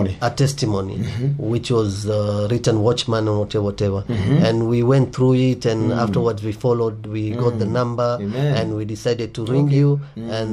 a testimony mm -hmm. which was uh, written watchman or whatever whatever mm -hmm. and we went through it and mm -hmm. afterwards we followed we mm -hmm. got the mm. number Amen. and we decided to ring okay. you mm -hmm. and